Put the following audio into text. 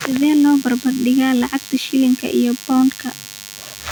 Sidee loo barbar dhigayaa lacagta shilinka iyo pound-ka?